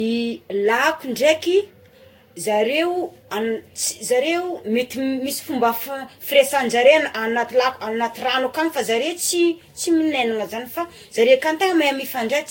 I lako ndraiky zareo amin- zareo mety m misy fomba fa firesanjareo anaty la anaty rano akany fa zareo tsy minenana zany fa zareo akany tena mahay mifandray